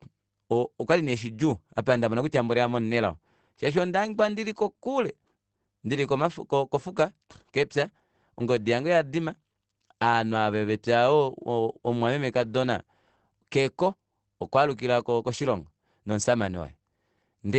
okwali nee shidjuu apa ndamona kutya mboli aame ondina elao shaashi ondahangika ndili kokule ndili kofuka kepya ongodi yange oyadima ovanhu ava vepya aalo omumemekadona keko okaalukila koshilongo nomushamane waye